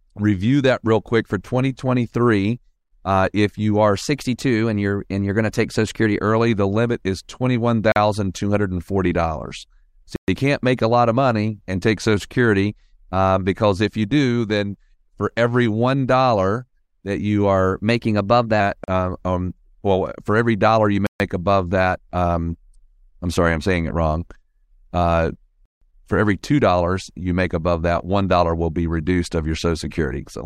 review that real quick for 2023. Uh, if you are 62 and you're and you're going to take Social Security early, the limit is twenty one thousand two hundred and forty dollars. So you can't make a lot of money and take Social Security uh, because if you do, then for every one dollar that you are making above that, uh, um, well, for every dollar you make above that, um, I'm sorry, I'm saying it wrong. Uh, for every two dollars you make above that, one dollar will be reduced of your Social Security. So